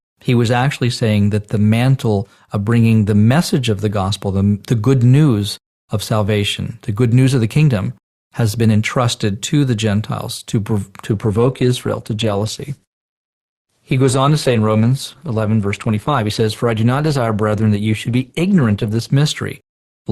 He was actually saying that the mantle of bringing the message of the gospel, the, the good news of salvation, the good news of the kingdom, has been entrusted to the Gentiles to, prov- to provoke Israel to jealousy. He goes on to say in Romans 11, verse 25, he says, For I do not desire, brethren, that you should be ignorant of this mystery,